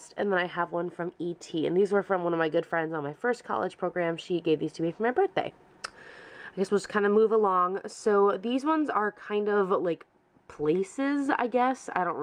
and then I have one from E.T. And these were from one of my good friends on my first college program. She gave these to me for my birthday. I guess we'll just kind of move along. So these ones are kind of like places, I guess. I don't